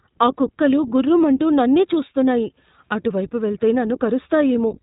ఆ కుక్కలు గుర్రుమంటూ నన్నే చూస్తున్నాయి. అటు వైపు వెళ్తే నన్ను కరుస్తాయేమో.